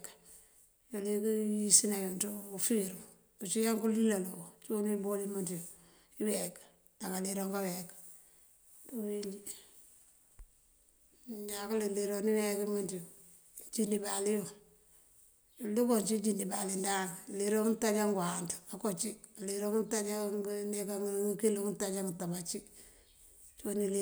yël yi këënyísërayun ţí unú fíir kaliroŋ. Uncíyank ulilal cíwun ebol imëënţiyun iyek ní káaliroŋ kayeek ţí uwínjí. Njaakëlin iliroŋ iyek imëënţiyun cín jíndëbali yun, dukoo cí jíndëbali dank ngëliroŋ ngëëntáaja ngëëwanţ ooko cí, ngëliroŋ ngëënkilo ngëëntáaja ngëëtëb ací. Cun ngëliroŋ